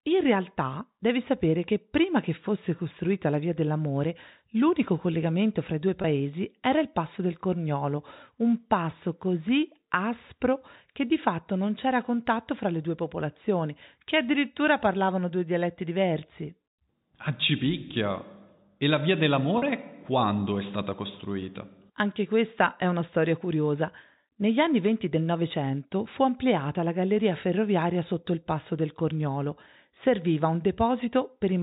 In realtà devi sapere che prima che fosse costruita la Via dell'Amore, l'unico collegamento fra i due paesi era il passo del Corniolo, un passo così aspro che di fatto non c'era contatto fra le due popolazioni, che addirittura parlavano due dialetti diversi. Accipicchia! E la Via dell'Amore quando è stata costruita? Anche questa è una storia curiosa. Negli anni 20 del Novecento fu ampliata la galleria ferroviaria sotto il passo del Corniolo, serviva un deposito per i